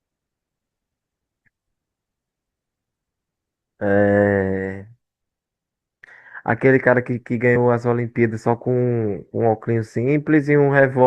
É. Aquele cara que, que ganhou as Olimpíadas só com um, um óculos simples e um revólver.